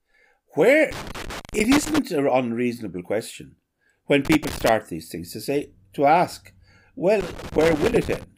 where it isn't an unreasonable question when people start these things to say to ask, "Well, where will it end?"